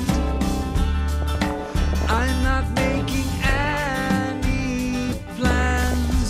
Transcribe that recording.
I'm not making any plans.